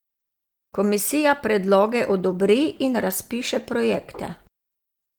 Komisija predloge odobri in razpiše projekte.